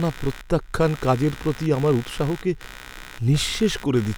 প্রত্যাখ্যান কাজের প্রতি আমার উৎসাহকে নিঃশেষ করে